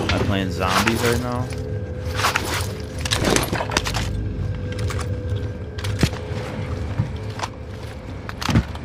Am I playing zombies right now?